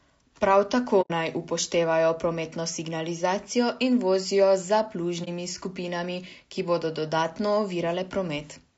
Prav tako naj upoštevajo prometno signalizacijo in vozijo za plužnimi skupinami, ki bodo dodatno ovirale promet.